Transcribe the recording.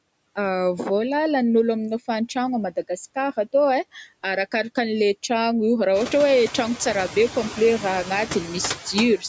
vola lanin'ôlo amin'ny hofantragno à Madagascar atô ai, arakarakan' le tragno io, raha ohatra hoe tragno tsara be complet raha agnatiny, misy jiro